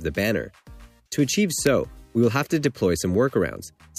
the banner. To achieve so, we will have to deploy some workarounds,